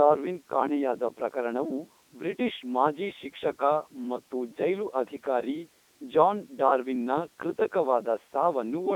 Darwin ಕಾಣೆಯಾದ ಪ್ರಕರಣವು British ಮಾಜಿ ಶಿಕ್ಷಕ ಮತ್ತು ಜೈಲು ಅಧಿಕಾರಿ ಜಾನ್ ಡಾರ್ವಿನ್ನ ಕೃತಕವಾದ ಸಾವನ್ನು